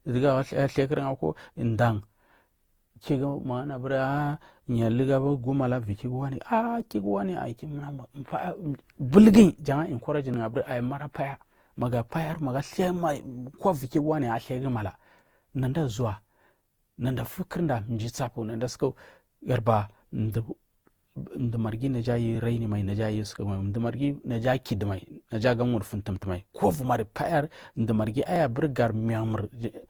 Dugu athakur akwa dan kigumangu anu abuya yu aluga gumala ivaguwari ah kiguwani ah paya bulguyi, jangu ahyu couragengu abur paya magu payar kimai kwawukiguwani athaigu mala, nada uza nadafukurda nada mji tsapu nada suku gadubar mdur marghi naja ayu raina mai ndur marghi naga anyi akidu mai naja aga wudufu mtutu kumai maburi gapaya ayi ga yarmu mai